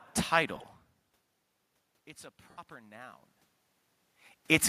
title, it's a proper noun, it's